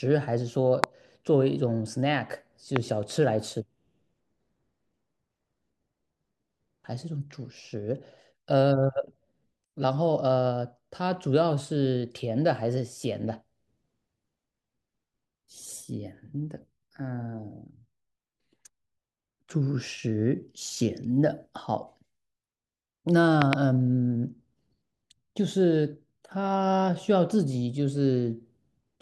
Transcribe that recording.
食还是说作为一种 snack，就是小吃来吃？还是种主食，呃，然后呃，它主要是甜的还是咸的？咸的，嗯，主食咸的，好，那嗯，就是它需要自己就是